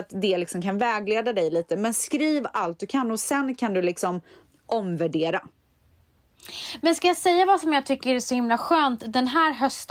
att det liksom kan vägleda dig lite. Men skriv allt du kan och sen kan du liksom omvärdera. Men ska jag säga vad som jag tycker är så himla skönt den här